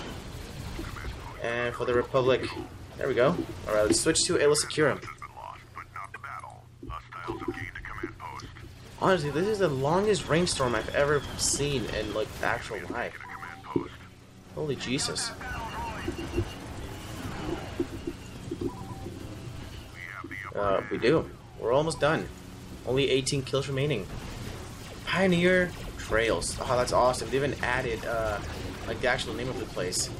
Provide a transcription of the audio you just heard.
And for the Republic, there we go. All right, let's switch to Aayla Secura. Honestly, this is the longest rainstorm I've ever seen in like actual life. Holy Jesus! Uh, we do. We're almost done. Only 18 kills remaining. Pioneer Trails. Oh, that's awesome. They even added uh, like the actual name of the place.